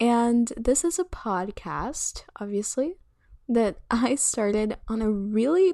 and this is a podcast, obviously, that I started on a really